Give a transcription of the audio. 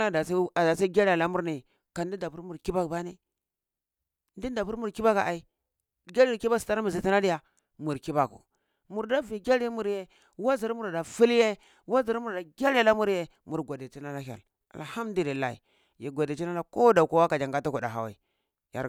ada su ada si gyali ala nurni, kan di dei pur mur kibaku bane ndinda pur mur kibaku ai gyalir kibaku tara nbuzi tira adiya, mur kibaku, murda vi gyalir mur ye wazar mur da ful ye, wazar mur la gyali la mur ye mur godicini la hyel alhamdulillahi yi godicini la kowa da kowa kaji ngati kuɗahawa ye yarka